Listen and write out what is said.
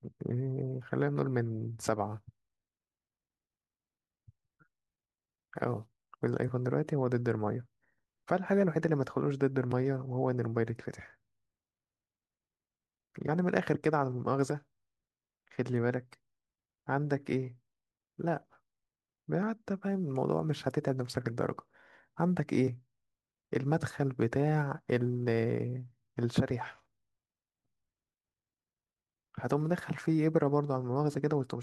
إيه، خلينا نقول من سبعة اه والايفون دلوقتي هو ضد الميه فالحاجه الوحيده اللي ما تدخلوش ضد الميه وهو ان الموبايل يتفتح يعني من الآخر كده على المؤاخذة خلي بالك عندك إيه لا حتى فاهم الموضوع مش هتتعب نفسك الدرجة عندك إيه المدخل بتاع ال الشريحة هتقوم مدخل فيه إبرة برضه على المؤاخذة كده وتقوم